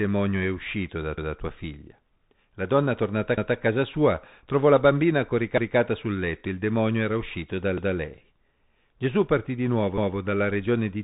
demonio è uscito da tua figlia. La donna, tornata a casa sua, trovò la bambina coricata sul letto, il demonio era uscito da lei. Gesù partì di nuovo dalla regione di